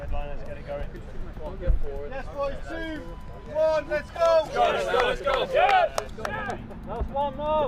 Red line, let's get it going. Yes, boys, two, one, let's go! Let's go, let's go, let's go! Yeah! That's one more!